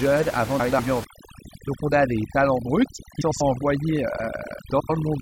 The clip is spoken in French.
jeunes avant d'arriver en pro. Donc on a des talents bruts qui sont envoyés euh, dans le monde